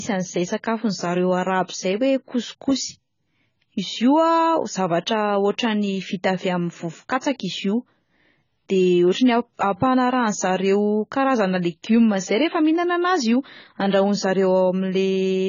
an'izay sakafon'zareo arabo zay hoe couscous, izy io a zavatra ohatran'ny vita avy amin'ny vovo-katsaka izy io, de ohatry ny a- ampanarahan'zareo karazana legioma zay rehefa mihinana anazy io, andrahoin'zareo ao amin'le